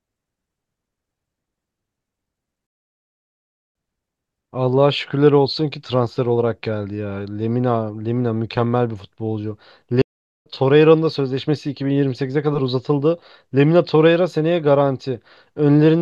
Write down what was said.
Allah'a şükürler olsun ki transfer olarak geldi ya. Lemina, Lemina mükemmel bir futbolcu. Torreira'nın da sözleşmesi 2028'e kadar uzatıldı. Lemina Torreira seneye garanti. Önlerinde